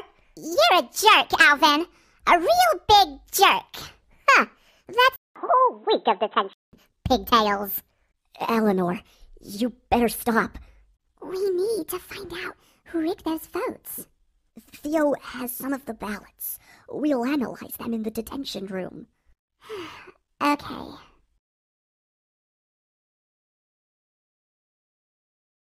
You're a jerk, Alvin. A real big jerk. Huh. That's a whole week of detention, pigtails. Eleanor, you better stop. We need to find out who rigged those votes. Theo has some of the ballots. We'll analyze them in the detention room. okay.